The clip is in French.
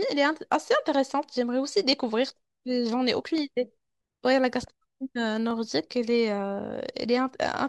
elle est int- assez intéressante. J'aimerais aussi découvrir, mais j'en ai aucune idée. Ouais, la gastronomie euh, nordique, elle est, euh, elle est int- int-